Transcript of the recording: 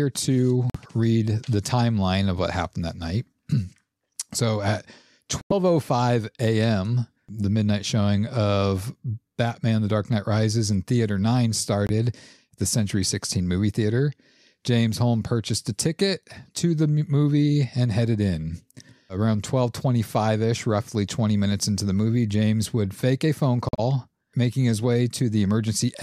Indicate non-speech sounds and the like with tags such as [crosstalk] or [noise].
to read the timeline of what happened that night. [clears throat] so at 12:05 a.m., the midnight showing of Batman: The Dark Knight Rises in Theater 9 started the Century 16 movie theater. James Holmes purchased a ticket to the movie and headed in. Around 12:25ish, roughly 20 minutes into the movie, James would fake a phone call, making his way to the emergency